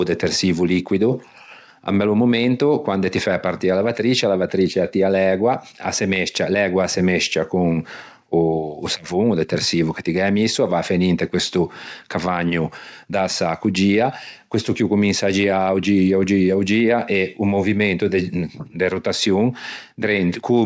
detersivo liquido. À un bello momento quande ti fæ partî a lavatrice a lavatrice a tia l'ægua, a se mesccia l'ægua a se mesccia co-o savon o detersivo che ti gh'æ misso a va à finî inte questo cavagno d'äsâ ch'o gia, questo chì o cominsa à giâ, o gia, o gia, o gia e o movimento de rotaçion drento ch'o